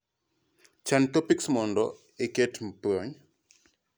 chan topics mondo iketie puonj